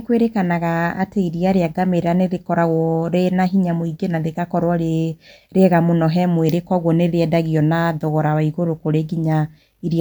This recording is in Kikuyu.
kwĩrĩkanaga atĩ iria rĩa ngamĩra nĩrĩkoragwo rĩna hinya mũingĩ na rĩgakorwo rĩ rĩega mũno he mwĩrĩ kwoguo nĩrĩendagia na thogora wa igũru kũrĩ nginya iria